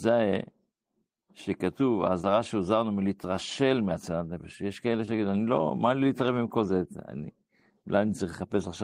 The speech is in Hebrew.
וזה שכתוב, האזהרה שהוזהרנו מלהתרשל מהצלת נפש. יש כאלה שיגידו, אני לא, מה לי להתערב עם כל זה? אני, אולי אני צריך לחפש עכשיו